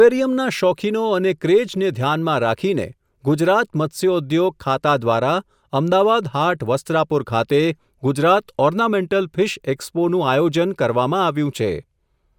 એકવેરીયમના શોખીનો અને ક્રેઝને ઘ્યાનમાં રાખીને, ગુજરાત મત્સ્યો ઉદ્યોગ ખાતા દ્વારા, અમદાવાદ હાટ વસ્ત્રાપુર ખાતે, ગુજરાત ઓર્નામેન્ટલ ફીશ એક્સપોનું આયોજન કરવામાં આવ્યું છે.